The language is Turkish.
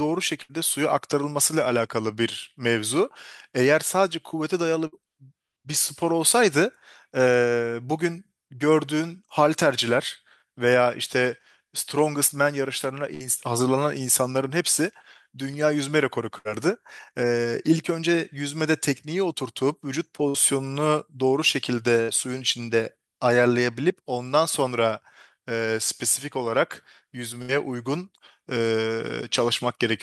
doğru şekilde suya aktarılmasıyla alakalı bir mevzu. Eğer sadece kuvvete dayalı bir spor olsaydı eee, bugün gördüğün halterciler veya işte Strongest Man yarışlarına ins- hazırlanan insanların hepsi dünya yüzme rekoru kırardı. Ee, ilk önce yüzmede tekniği oturtup vücut pozisyonunu doğru şekilde suyun içinde ayarlayabilip ondan sonra e, spesifik olarak yüzmeye uygun e, çalışmak gerekiyor